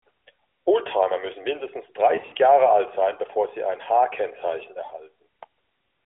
Oldtimer müssen mindestens dreißig Jahre alt sein, bevor sie ein H-Kennzeichen erhalten.